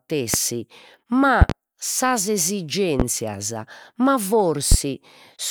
matessi, ma sas esiggenzias, ma forsi